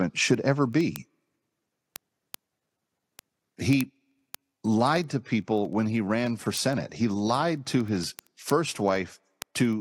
should ever be. He lied to people when he ran for Senate. He lied to his first wife to